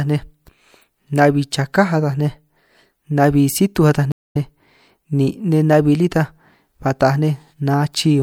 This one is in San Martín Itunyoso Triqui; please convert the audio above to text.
nej, na'bi chaká ataj nej, na'bi situj ataj nej, nin' nej na'bi lí ta ba taaj nej nachi